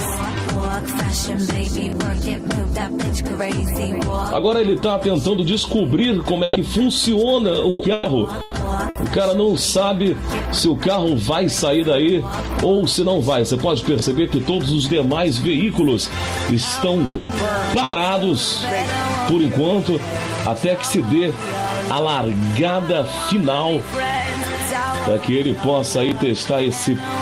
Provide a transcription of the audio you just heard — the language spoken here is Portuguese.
Agora ele tá tentando descobrir como é que funciona o carro. O cara não sabe se o carro vai sair daí ou se não vai. Você pode perceber que todos os demais veículos estão parados por enquanto até que se dê a largada final para que ele possa aí testar esse